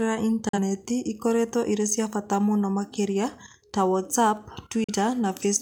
intaneti nĩ ikoretwo irĩ cia bata mũno, makĩria ta WhatsApp, Twitter, na